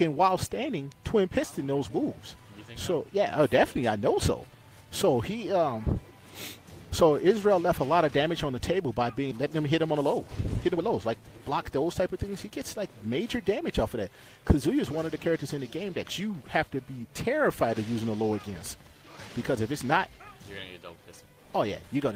can while standing twin piston those moves. So yeah, oh, definitely I know so. So he um so Israel left a lot of damage on the table by being let them hit him on the low, hit him with lows, like block those type of things. He gets like major damage off of that. Kazuya is one of the characters in the game that you have to be terrified of using a low against, because if it's not, you're gonna get double pissed. Oh yeah, you're gonna